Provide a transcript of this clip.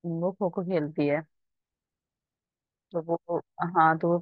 वो खो खो खेलती है तो वो हाँ तो वो